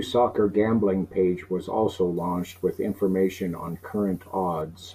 soccer gambling page was also launched, with information on current odds.